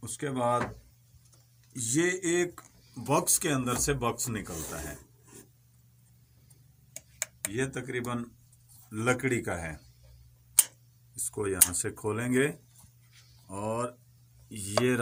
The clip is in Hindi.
उसके बाद ये एक बॉक्स के अंदर से बॉक्स निकलता है ये तकरीबन लकड़ी का है इसको यहां से खोलेंगे और ये